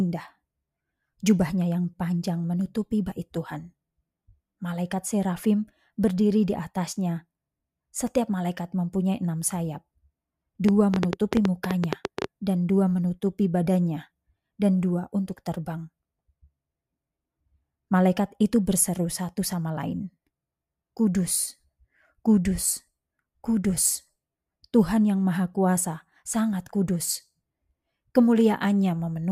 indah. Jubahnya yang panjang menutupi bait Tuhan. Malaikat serafim berdiri di atasnya. Setiap malaikat mempunyai enam sayap. Dua menutupi mukanya, dan dua menutupi badannya, dan dua untuk terbang. Malaikat itu berseru satu sama lain, "Kudus, kudus, kudus, Tuhan yang Maha Kuasa, sangat kudus. Kemuliaannya memenuhi